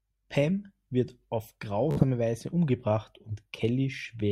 Pam wird auf grausame Weise umgebracht und Kelly schwer